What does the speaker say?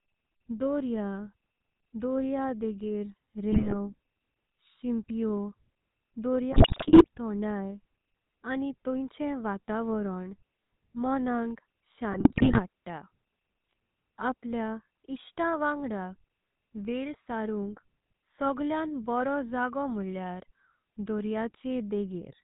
दर्या, दर्या डेंगर रेंव, शिम्पेओं, दर्याची। थोंडाई आनी तेंचे वातावरोण मनाक शांती। हात्टा आपल्या इच्छता वांगडा वेल सारुंक। सगळ्यां बरो जावं म्होंल्लयार दर्याचे डेंगर।